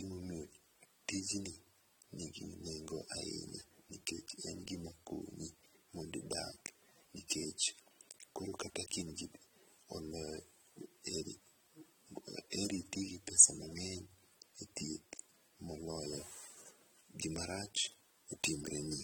gima omiyo tij ni gi nego ahinya nikech en gima konyi mondo idag nikech koro kata ka heri iti gi [c]pesa mangeny e thieth moloyo gi marach otimre ni.